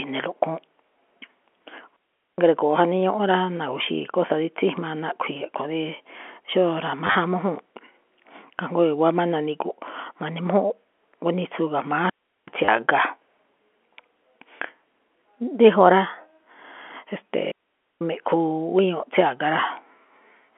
e̱ne̱lo̱ꞌ khúúnꞌ. ngrego̱o̱ janíí ñúꞌún rá, na̱gu̱xii̱ cosa dí tsíjmaa naꞌkhui̱i̱, a̱ꞌkho̱ díí xóó ra̱máján mújúu̱nꞌ, kajngó i̱wa̱á má na̱ni̱gu̱ꞌ ma̱ne̱mújúnꞌ gunitsu ga̱jma̱á yatsi̱i a̱ga. Déjon ra, e̱ste̱e̱, mi̱ꞌkhuu guíñuꞌ tsí a̱ga rá,